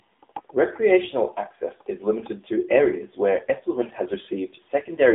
Recreational access is limited to areas where effluent has received secondary